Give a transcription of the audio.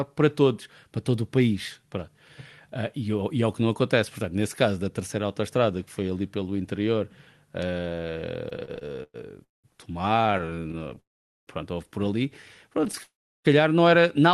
para todos, para todo o país. Uh, e, e é o que não acontece. Portanto, nesse caso da terceira autoestrada, que foi ali pelo interior, uh, ah, Tomar, pronto, houve por ali. Pronto, se calhar não era, na